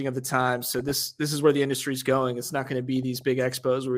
of the times so this this is where the industry is going it's not going to be these big expos where we